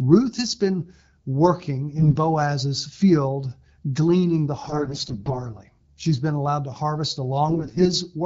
Ruth has been working in Boaz's field, gleaning the harvest of barley. She's been allowed to harvest along with his